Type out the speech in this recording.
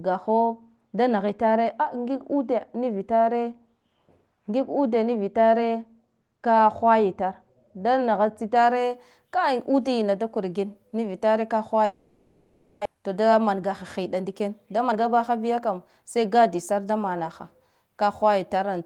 siggaho da nahitare aa ngiga uda nivitare, ka hwaya itare da naha tsitare kai udena da kurgine nivitare ka hwaya da mangaha hiɗa ndiken da man ga bahabiya kam sai gadi sar da mana ha ka hwaya itar